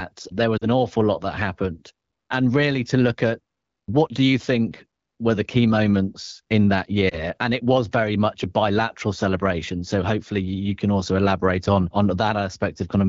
that. There was an awful lot that happened and really to look at what do you think were the key moments in that year. And it was very much a bilateral celebration. So hopefully you can also elaborate on, on that aspect of kind of